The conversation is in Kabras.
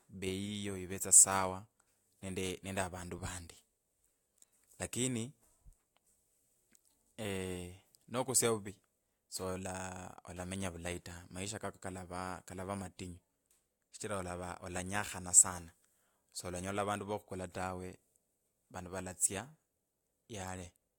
bei yiyo ivetsasawa nende avandu. Lakini nokusya ovuvi sola olamenya valayi ta. Maisha kako kalava kalava matinyu shichira olava olanyakhana sana solanyola vandu vo khukula tawe, vandu valatsya yale